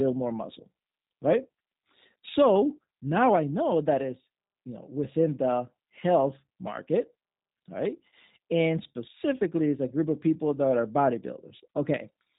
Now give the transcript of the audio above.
build more muscle, right? So now I know that is you know within the health market, right? And specifically, is a group of people that are bodybuilders. Okay,